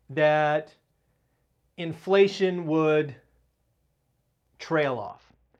that inflation would trail off.